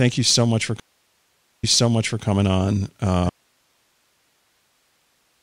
Thank you so much for coming on. Um, it